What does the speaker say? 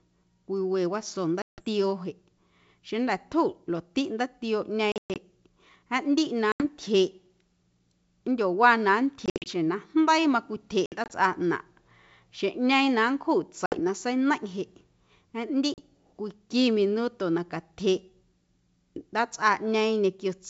cwii we waso ndaatioo jeꞌ xeⁿjnda̱ jnda̱ tjuꞌ laꞌtiꞌ ndaatiooꞌñeeⁿ jeꞌ aꞌndiꞌ na nntyjeꞌ nndyowa na nntyjeꞌ xjeⁿ na jndeii macwityjeꞌ ndaatsꞌaꞌnaⁿꞌ xjeⁿꞌñeeⁿ na nncjuꞌ tseiꞌ na seineiⁿꞌ jeꞌ aꞌndiꞌ cwii qui minuto na catyjeꞌ ndaatsꞌaꞌñeeⁿ ñequio